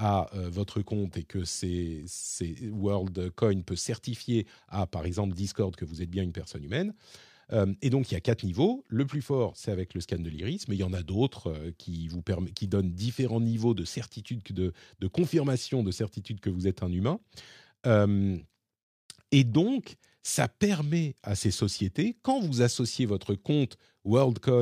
à euh, votre compte et que ces, ces WorldCoin peut certifier à, par exemple, Discord que vous êtes bien une personne humaine. Euh, et donc, il y a quatre niveaux. Le plus fort, c'est avec le scan de l'iris, mais il y en a d'autres qui vous qui donnent différents niveaux de certitude, de, de confirmation de certitude que vous êtes un humain. Et donc, ça permet à ces sociétés, quand vous associez votre compte WorldCoin